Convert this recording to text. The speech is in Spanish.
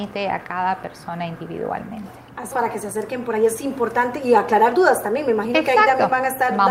a cada persona individualmente. Así para que se acerquen por ahí es importante y aclarar dudas también. Me imagino que ahí también van a estar.